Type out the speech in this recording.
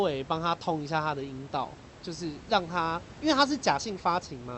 微帮它通一下它的阴道，就是让它，因为它是假性发情嘛，